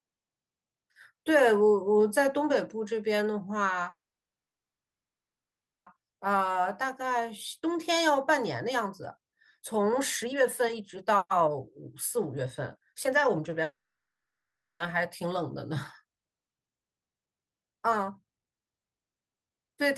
对，我我在东北部这边的话，呃，大概是冬天要半年的样子，从十一月份一直到五四五月份。现在我们这边还挺冷的呢。啊，对，